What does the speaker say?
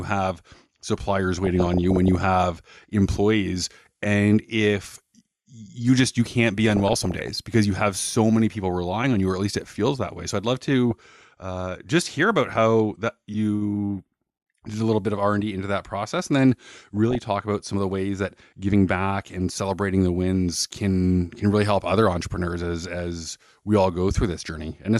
have suppliers waiting on you, when you have employees. And if you just you can't be unwell some days because you have so many people relying on you or at least it feels that way so i'd love to uh, just hear about how that you did a little bit of r&d into that process and then really talk about some of the ways that giving back and celebrating the wins can can really help other entrepreneurs as as we all go through this journey and